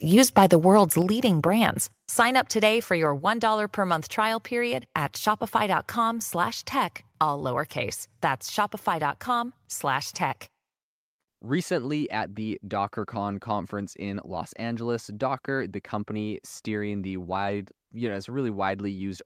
used by the world's leading brands. Sign up today for your $1 per month trial period at shopify.com slash tech, all lowercase. That's shopify.com slash tech. Recently at the DockerCon conference in Los Angeles, Docker, the company steering the wide, you know, it's really widely used